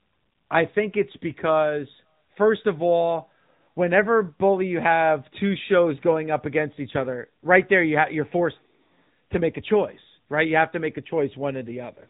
I think it's because First of all, whenever bully you have two shows going up against each other, right there you ha- you're forced to make a choice, right? You have to make a choice one or the other.